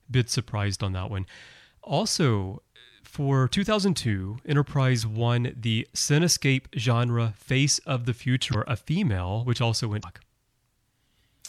bit surprised on that one. Also, for 2002, Enterprise won the Cinescape Genre Face of the Future a female, which also went Blalock.